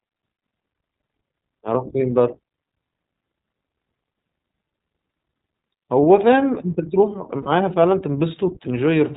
هروح فين بقى هو فاهم انت تروح معاها فعلا تنبسطوا تنجوي يور